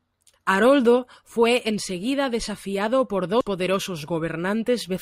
Haroldo fue enseguida desafiado por dos poderosos gobernantes